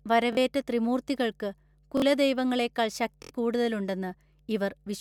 വരവേറ്റ ത്രീമൂർത്തികൾക്ക് കുലദൈവങ്ങളെക്കാൾ ശക്തി കൂടുതലുണ്ടെന്ന് ഇവർ